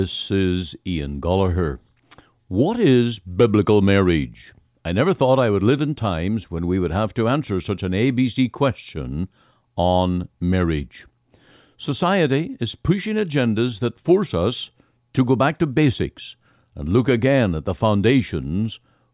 This is Ian Goligher. What is biblical marriage? I never thought I would live in times when we would have to answer such an ABC question on marriage. Society is pushing agendas that force us to go back to basics and look again at the foundations